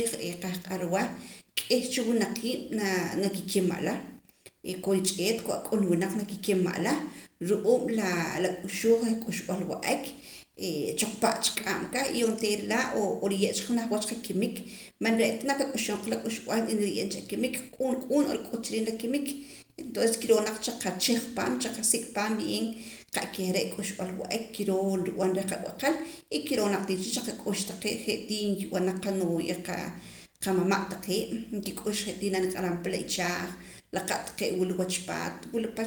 qahq'arwa k'ih cha winaqiib' nakikima ala ko rich'eet ko ak'un winaq winaq nakikima ala ru'uum la k'uxuuuj k'uxb'al wa'ak choqpa' cha nrik'am aka y onteera laa' n'oriye' cha k'ih wach kimik man re' ta naak ak'uxuma qa la k'uxb'al y niri ye'em cha akimik q'uun q'uun n'o rik'ut cha riib' la kimik y entonces kiroo naq chi qa chij paam chi qqasik' paam bien la qa'keh re' k'uxb'al wa'ak kiroo nrib'an reh qab'aqel y kiroo naq tii cha chi qak'ux taqee' je' tii nkib'an qanooya qamama' taqee' nkik'ux je' tii la naniq'aram pa la ichaaj la qa' taqee' wula wach paat wula pach